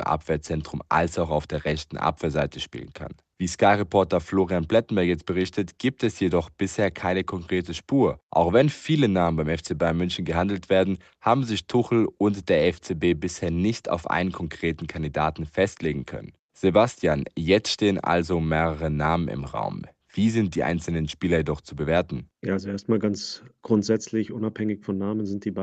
Abwehrzentrum als auch auf der rechten Abwehrseite spielen kann. Wie Sky-Reporter Florian Plettenberg jetzt berichtet, gibt es jedoch bisher keine konkrete Spur. Auch wenn viele Namen beim FC Bayern München gehandelt werden, haben sich Tuchel und der FCB bisher nicht auf einen konkreten Kandidaten festlegen können. Sebastian, jetzt stehen also mehrere Namen im Raum. Wie sind die einzelnen Spieler jedoch zu bewerten? Ja, also erstmal ganz grundsätzlich, unabhängig von Namen, sind die